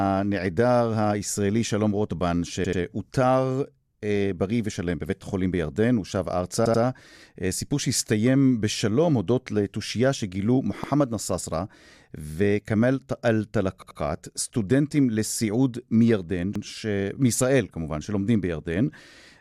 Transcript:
הנעדר הישראלי שלום רוטבן, שאותר אה, בריא ושלם בבית חולים בירדן, הוא שב ארצה. אה, סיפור שהסתיים בשלום הודות לתושייה שגילו מוחמד נסאסרה וכמאל אל טלקאט סטודנטים לסיעוד מירדן, ש... מישראל כמובן, שלומדים בירדן.